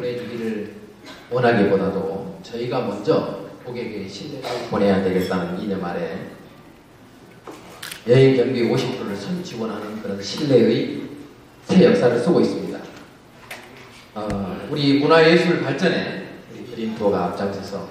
보내주기를 원하기보다도 저희가 먼저 고객의 신뢰를 보내야 되겠다는 이념 아래 여행 경비 50%를 선 지원하는 그런 신뢰의 새 역사를 쓰고 있습니다. 어, 우리 문화예술 발전에 우리 그린투어가 앞장서서